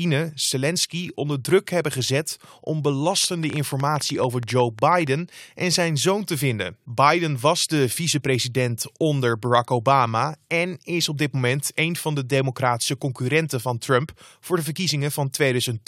Zelensky, onder druk hebben gezet om belastende informatie over Joe Biden en zijn zoon te vinden. Biden was de vicepresident onder Barack Obama en is op dit moment een van de democratische concurrenten van Trump voor de verkiezingen van 2020.